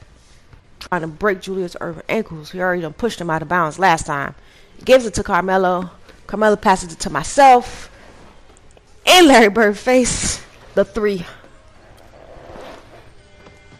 Trying to break Julius Irvin ankles. He already done pushed him out of bounds last time. He gives it to Carmelo. Carmelo passes it to myself. And Larry Bird face the three.